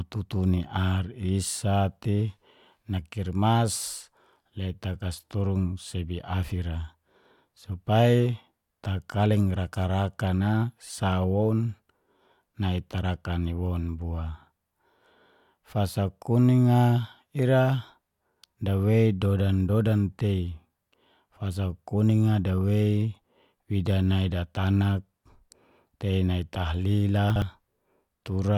matutu ni ar i sate nakirmas le kasturun sebia afi ra. Supai takaling rakan-rakan a sa woun nai tarakan i woun bua. Fasa kuning a ira dawei dodan dodan tei, fasa kuning a dawei wida nai datanak, tei nai tahlil a, tura